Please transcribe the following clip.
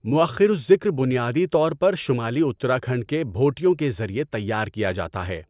مؤخر الذکر بنیادی طور پر شمالی اتراکھنڈ کے بھوٹیوں کے ذریعے تیار کیا جاتا ہے۔